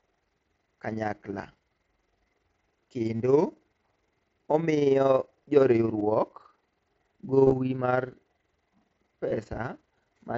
kanyakla. Kendo omiyo joriwruok gowi mar pesa